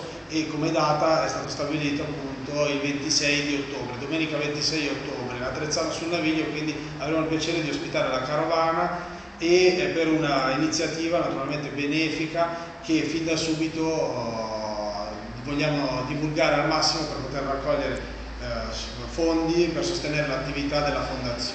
e come data è stato stabilito appunto il 26 di ottobre, domenica 26 ottobre, a Trezzano sul Naviglio, quindi avremo il piacere di ospitare la carovana e eh, per una iniziativa naturalmente benefica che fin da subito eh, vogliamo divulgare al massimo per poter raccogliere eh, fondi per sostenere l'attività della fondazione.